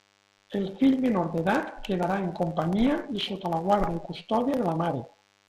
El fill menor d'edat quedarà en companyia i sota la guarda i custòdia de la mare.